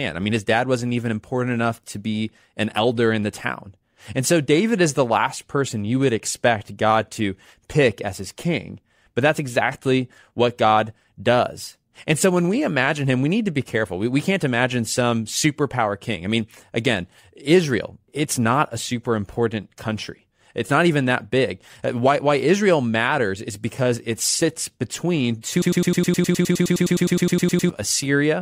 I mean, his dad wasn't even important enough to be an elder in the town. And so David is the last person you would expect God to pick as his king. But that's exactly what God does. And so when we imagine him, we need to be careful. We, we can't imagine some superpower king. I mean, again, Israel, it's not a super important country. It's not even that big. Uh, why, why Israel matters is because it sits between two Assyria,